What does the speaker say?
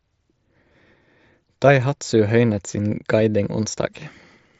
Daihatsu høynet sin guiding onsdag.